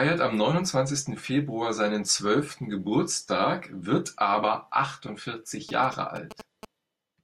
feiert am neunundzwanzigsten Februar seinen zwölften Geburtstag, wird aber achtundvierzig Jahre alt.